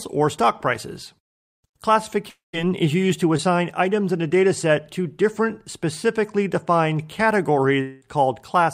or stock prices. Classification is used to assign items in a dataset to different specifically defined categories called classes.